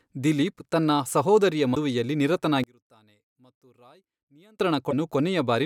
ದಿಲೀಪ್ ತನ್ನ ಸಹೋದರಿಯ ಮದುವೆಯಲ್ಲಿ ನಿರತರಾಗಿರುತ್ತಾನೆ ಮತ್ತು ರಾಯ್ ನಿಯಂತ್ರಣ ಕೊನೆಯ ಬಾರಿ